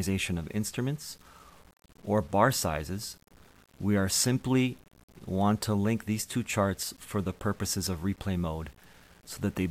of instruments or bar sizes. We are simply want to link these two charts for the purposes of replay mode so that they